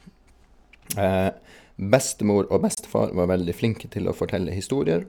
Bestemor og bestefar var veldig flinke til å fortelle historier.